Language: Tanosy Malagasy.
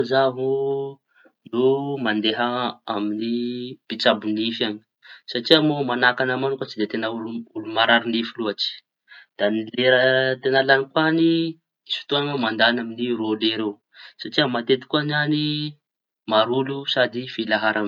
zao no mandea amiñy mpitsabo nify añy. Satria moa mañahaka añahy mañoka tsy dia teña olo olo marary nify loatsy. Da ny lera teña lañiko añy misy fotoa zao mandañy eo amy roa lera eo. Satria matetiky koa ny añy maro olo sady filaharam-be